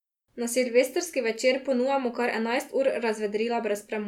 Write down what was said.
Na silvestrski večer ponujamo kar enajst ur razvedrila brez